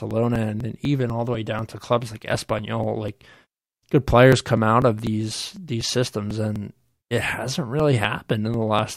Barcelona and, and even all the way down to clubs like Espanyol. Like good players come out of these these systems and it hasn't really happened in the last